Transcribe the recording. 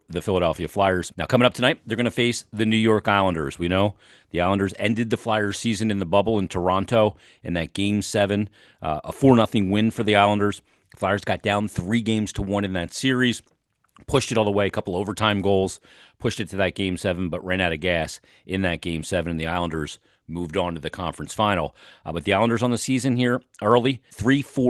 the Philadelphia Flyers. Now, coming up tonight, they're going to face the New York Islanders. We know the Islanders ended the Flyers season in the bubble in Toronto in that game seven, uh, a 4 0 win for the Islanders. Flyers got down three games to one in that series, pushed it all the way, a couple overtime goals, pushed it to that game seven, but ran out of gas in that game seven. And the Islanders moved on to the conference final. Uh, but the Islanders on the season here early, 3 4